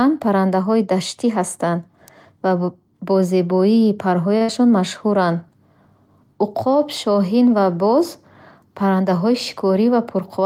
паррандаҳои даштӣ ҳастанд ва бо зебоии парҳояшон машҳуранд. Уқоб, шоҳин ва боз паррандаҳои шикорӣ ва